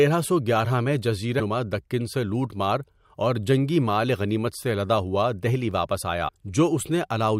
تیرہ سو گیارہ میں جزیرہ نما دکن سے لوٹ مار اور جنگی مال غنیمت سے لدا ہوا دہلی واپس آیا جو اس نے علاؤالدین